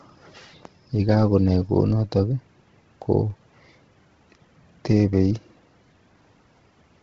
koyekakonai kounotok ii kotebe